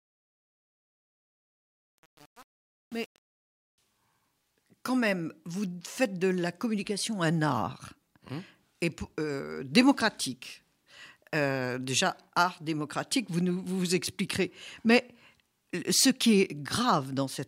sur une crise démocratique, on y reviendra. Mais quand même, vous faites de la communication un art et, euh, démocratique. Euh, déjà, art démocratique, vous, vous, expliquerez. Mais ce qui est grave dans cette,